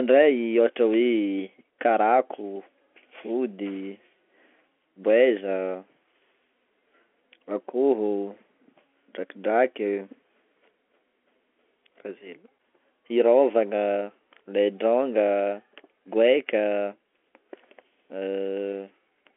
ndray ôhatra hoe: karako, fody, boeza, akôho, drakidraky, hirôvagna, ledronga, goaika,